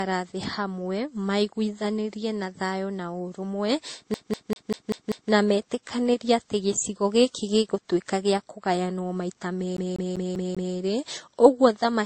thĩ hamwe maiguithanĩrie na thayũ na ũrũmwe, na metĩkanĩrie atĩ gĩcigo gĩkĩ gĩgũtuĩka gĩa kũgayanwo maita merĩ. Ũguo thamaki